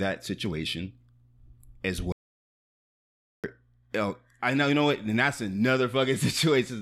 that situation as well, where I know you know what, and that's another fucking situation,